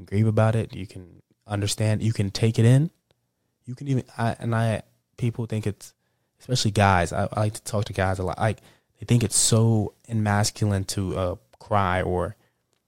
grieve about it. You can understand. You can take it in. You can even I and I people think it's especially guys. I, I like to talk to guys a lot. Like they think it's so emasculine to uh, cry or